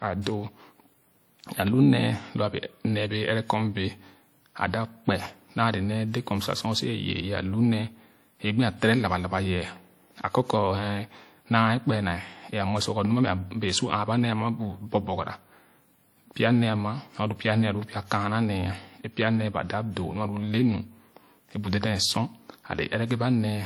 a doo a lu nee nɔa nee lɔɛɛ wɛɛ ɛrɛ kum bee ada kpee nace nee dee kum sa sor o sa wɛɛ yeh ahu nee dee kum sa sor o si wɛɛ yeh ahu nee egbi a tere laba labe yɛ akɔ kɔɔ anii naa ekpe naa e amuɛ sor kɔ nɔa o bɛɛ su aba nee bu borborgara pya nee ba dap doo nu alu lenu e bu deden sor ale agere ba nee